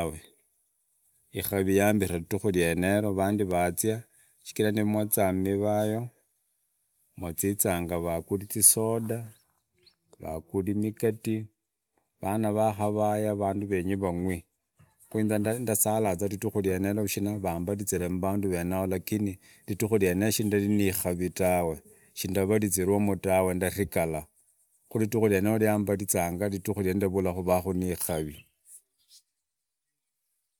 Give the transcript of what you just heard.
ikavi yambira ndiku nyenero vandi vazia, shikari nimutza mvivayo, muzizanga vaguri migadi vana vakavaya venyeganya ranqwi ku inze ndasara ridimu ryenero shina vambarizire mbaandu lakini ridiku ryenero shindari na ikari tawe, shindararizwa mu tawwe ndarigala khu ridiku ryenero mbarızanga kuvaaku nii ikavi.